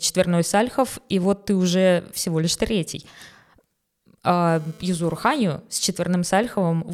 четверной Сальхов, и вот ты уже всего лишь третий. А Юзур Ханю с четверным Сальховым